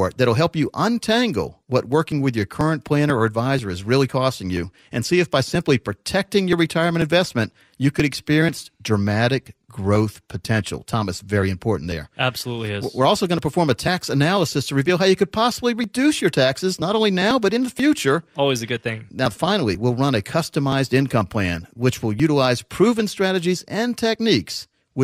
that'll help you untangle what working with your current planner or advisor is really costing you and see if by simply protecting your retirement investment, you could experience dramatic growth potential. Thomas, very important there. Absolutely is. We're also going to perform a tax analysis to reveal how you could possibly reduce your taxes, not only now, but in the future. Always a good thing. Now, finally, we'll run a customized income plan, which will utilize proven strategies and techniques